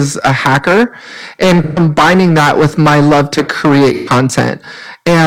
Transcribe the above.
as a hacker and combining that with my love to create content. And